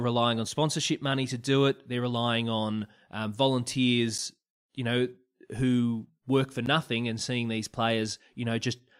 relying on sponsorship money to do it. They're relying on um, volunteers, you know, who work for nothing and seeing these players, you know, just